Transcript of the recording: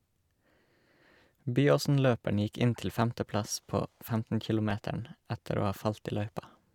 Byåsen-løperen gikk inn til femteplass på 15-kilometeren etter å ha falt i løypa.